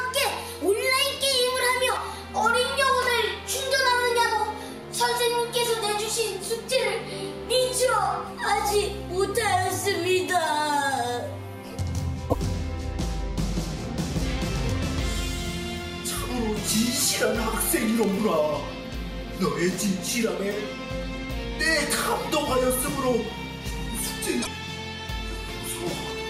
아직 못하였습니다. 참으로 진실한 학생이로구나. 너의 진실함에 내 감동하였으므로 숙제를